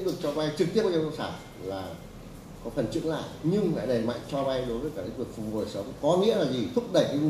vực cho vay trực tiếp của bất động sản là có phần chững lại nhưng lại đẩy mạnh cho vay đối với cả lĩnh vực phục vụ đời sống có nghĩa là gì thúc đẩy cái